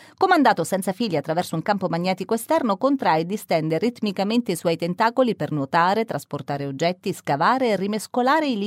Comandato senza fili attraverso un campo magnetico esterno, contrae e distende ritmicamente i suoi tentacoli per nuotare, trasportare oggetti, scavare e rimescolare i